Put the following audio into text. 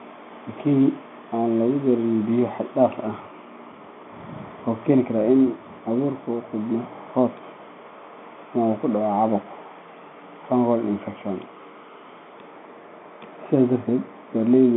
laakiin aan lagu darin biyo xad-dhaaf ah oo keeni kara in abuurku qudhmo rot ama uu ku dhaco caabuq fungal infection. Sidaas darteed, beeraleydu